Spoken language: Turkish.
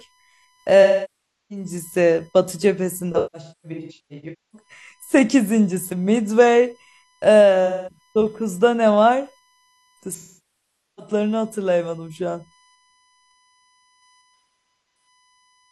Ee, yedincisi Batı cephesinde başka bir şey yok. Sekizincisi Midway. Ee, dokuzda ne var? adlarını hatırlayamadım şu an.